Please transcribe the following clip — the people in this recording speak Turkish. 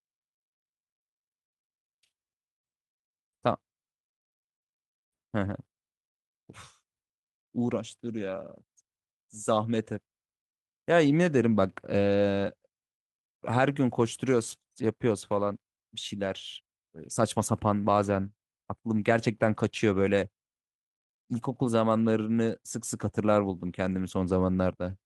Tam. Hı hı. Uğraştır ya. Zahmet hep. Ya yemin ederim bak eee, her gün koşturuyoruz yapıyoruz falan bir şeyler. Böyle Saçma sapan bazen aklım gerçekten kaçıyor böyle İlkokul zamanlarını sık sık hatırlar buldum kendimi son zamanlarda.